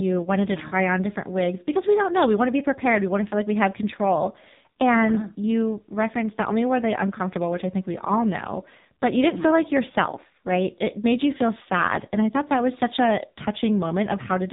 You wanted to yeah. try on different wigs because we don't know. We want to be prepared. We want to feel like we have control. And yeah. you referenced not only were they uncomfortable, which I think we all know, but you didn't mm-hmm. feel like yourself, right? It made you feel sad. And I thought that was such a touching moment of how to